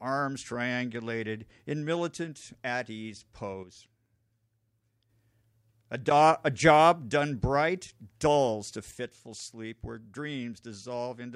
arms triangulated, in militant at ease pose. A, do- a, job done bright dulls to fitful sleep, where dreams dissolve into